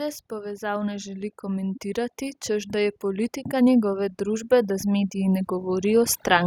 povezav ne želi komentirati, češ da je politika njegove družbe, da z mediji ne govori o